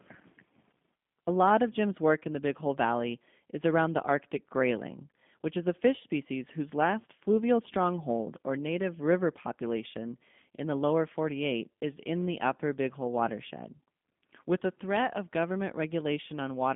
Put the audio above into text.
A lot of Jim's work in the Big Hole Valley is around the Arctic grayling, which is a fish species whose last fluvial stronghold or native river population in the lower 48 is in the upper Big Hole watershed. With the threat of government regulation on water